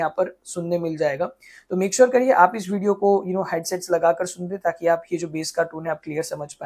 यहाँ पर सुनने मिल जाएगा तो मेक श्योर करिए आप इस वीडियो को यू नो हेडसेट्स लगाकर सुन दे ताकि आप ये जो बेस का टोन है आप क्लियर समझ